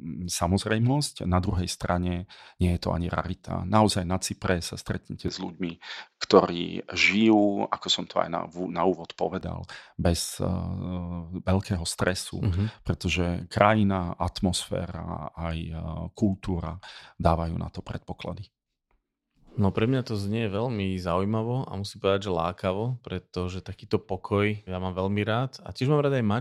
samozrejmosť, na druhej strane nie je to ani rarita. Naozaj na Cypre sa stretnete s ľuďmi, ktorí žijú, ako som to aj na, na úvod povedal, bez uh, veľkého stresu, mm-hmm. pretože krajina, atmosféra aj uh, kultúra dávajú na to predpoklady. No pre mňa to znie veľmi zaujímavo a musím povedať, že lákavo, pretože takýto pokoj ja mám veľmi rád. A tiež mám rád aj